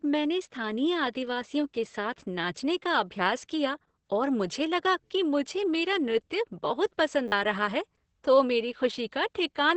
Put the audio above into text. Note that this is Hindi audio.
मैंने स्थानीय आदिवासियों के साथ नाचने का अभ्यास किया और मुझे लगा कि मुझे मेरा नृत्य बहुत पसंद आ रहा है तो मेरी खुशी का ठिकाना